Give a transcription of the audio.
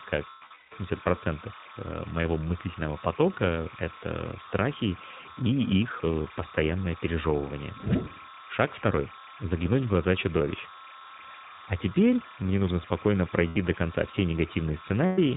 как 80% э, моего мыслительного потока — это страхи и их э, постоянное пережевывание. Шаг второй. Заглянуть в глаза чудовищ. А теперь мне нужно спокойно пройти до конца все негативные сценарии